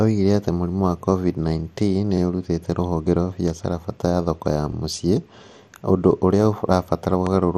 Oigire atĩ mũrimũ wa COVID-19 nĩ ũrutĩte rũhonge rwa biacara bata wa thoko ya mũciĩ . ũndũ ũrĩa ũrabatara ũgarũrũku